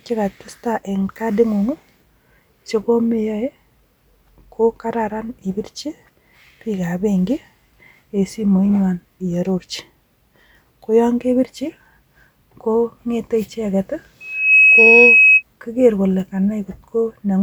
chekatesta en kading'ung chekomeyoe kokararan ibirchi biikab benki en simoinywan iororchi, koyon kebirchi kong'ete icheket kokere kole kanai ng'otkokanai kolee